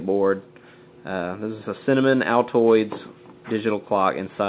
bored. Uh, this is a Cinnamon Altoids digital clock inside.